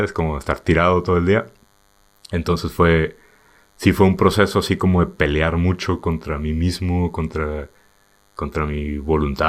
Como estar tirado todo el día. Entonces fue, sí fue un proceso así como de pelear mucho contra mí mismo, contra, contra mi voluntad,